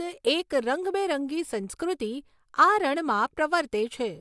એક રંગબેરંગી સંસ્કૃતિ આ રણમાં પ્રવર્તે છે.